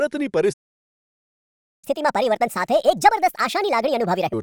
ભારતની પરિસ્થિતિમાં પરિવર્તન સાથે એક જબરદસ્ત આશાની લાગણી અનુભવી રહ્યો